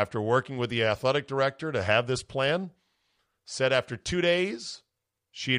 after working with the athletic director to have this plan, said after two days she had